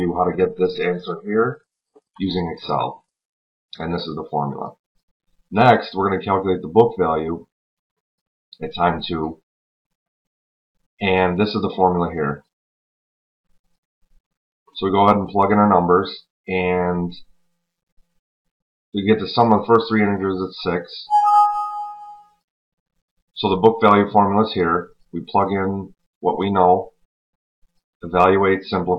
you how to get this answer here using Excel. And this is the formula. Next, we're going to calculate the book value at time 2 and this is the formula here. So we go ahead and plug in our numbers, and we get the sum of the first three integers is 6. So the book value formula is here. We plug in what we know, evaluate, simplify,